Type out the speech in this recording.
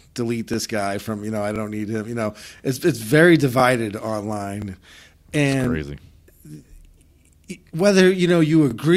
delete this guy from you know, I don't need him. You know, it's it's very divided online, and whether you know you agree